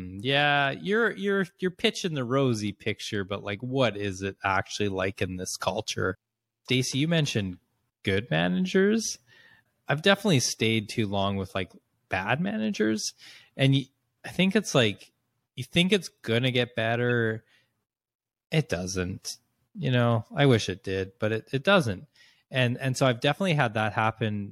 yeah you're you're you're pitching the rosy picture but like what is it actually like in this culture Stacy, you mentioned good managers i've definitely stayed too long with like bad managers and you, i think it's like you think it's gonna get better it doesn't you know i wish it did but it, it doesn't and and so i've definitely had that happen